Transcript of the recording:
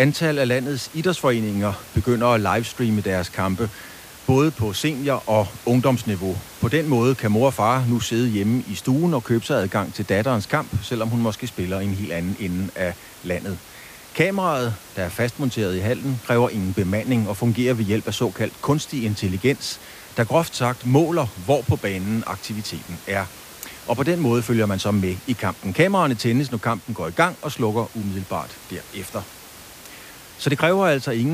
antal af landets idrætsforeninger begynder at livestreame deres kampe, både på senior- og ungdomsniveau. På den måde kan mor og far nu sidde hjemme i stuen og købe sig adgang til datterens kamp, selvom hun måske spiller en helt anden ende af landet. Kameraet, der er fastmonteret i hallen, kræver ingen bemanding og fungerer ved hjælp af såkaldt kunstig intelligens, der groft sagt måler, hvor på banen aktiviteten er. Og på den måde følger man så med i kampen. Kameraerne tændes, når kampen går i gang og slukker umiddelbart derefter. Så det kræver altså ingen